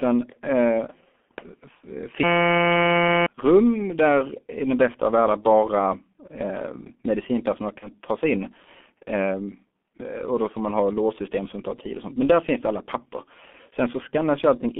eh, finns rum där i den bästa av världar bara eh, medicinpersonal kan ta sig in. Eh, och då får man ha låssystem som tar tid och sånt. Men där finns alla papper. Sen så skannas ju allting